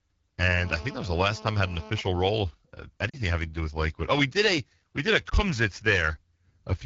And I think that was the last time I had an official role, uh, anything having to do with Lakewood. Oh, we did a we did a Kumsitz there a few